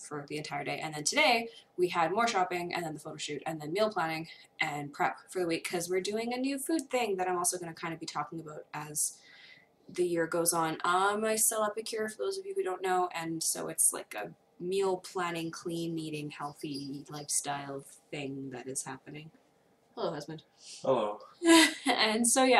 for the entire day. And then today, we had more shopping, and then the photo shoot, and then meal planning, and prep for the week, because we're doing a new food thing that I'm also going to kind of be talking about as the year goes on. Um, I sell Epicure, for those of you who don't know, and so it's like a meal planning, clean eating, healthy lifestyle thing that is happening. Hello, husband. Hello. and so, yeah,